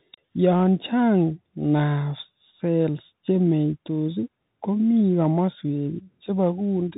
Yaa chang nerve cells chemeetos komii kimaswek chebaa kundit